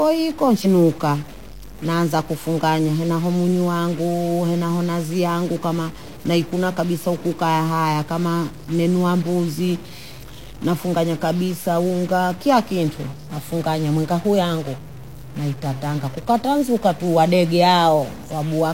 kokoikoo nchenuka na anza kufunganya. Hena homunyu wangu, hena honazia wangu kama naikuna kabisa ukukahaya, kama nenuambuzi na funganya kabisa unga kiya kitu. Nafunganya mehaku yangu nauta tanga kukata nzuka tu wadege haoo wabua